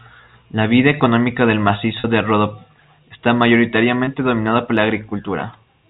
La vida económica del macizo de Ródope está mayoritariamente dominada por la agricultura.